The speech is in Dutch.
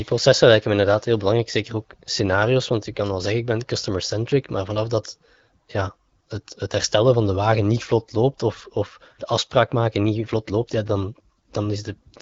processen lijken me inderdaad heel belangrijk, zeker ook scenario's, want je kan wel zeggen, ik ben customer-centric, maar vanaf dat ja, het, het herstellen van de wagen niet vlot loopt of, of de afspraak maken niet vlot loopt, ja, dan dan is de, de